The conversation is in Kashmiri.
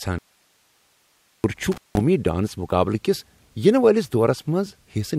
گژھان شر چھ قومی ڈانس مقابلہٕ کس ینہٕ وٲلس دورس منٛز حصہٕ